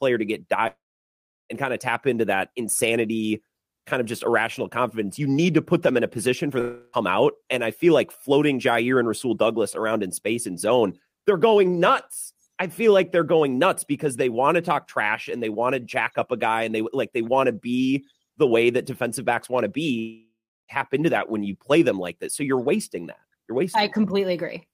player to get dialed and kind of tap into that insanity, kind of just irrational confidence, you need to put them in a position for come out. And I feel like floating Jaire and Rasul Douglas around in space and zone, they're going nuts. I feel like they're going nuts because they want to talk trash and they want to jack up a guy and they like they want to be the way that defensive backs want to be. tap into that when you play them like this. So you're wasting that. You're wasting. I completely that. agree.